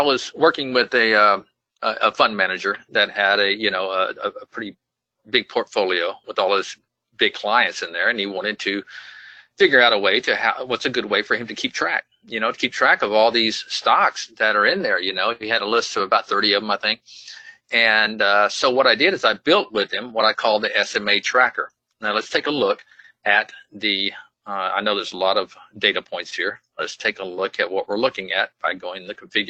was working with a uh, a fund manager that had a you know a, a pretty big portfolio with all his big clients in there, and he wanted to figure out a way to how what's a good way for him to keep track you know to keep track of all these stocks that are in there you know he had a list of about 30 of them i think and uh, so what i did is i built with him what i call the sma tracker now let's take a look at the uh, I know there's a lot of data points here. Let's take a look at what we're looking at by going the